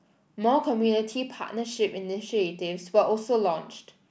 more community partnership initiatives were also launched